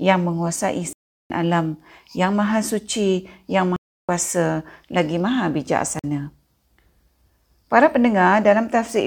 yang menguasai alam, yang maha suci, yang kuasa, lagi maha bijaksana. Para pendengar dalam tafsir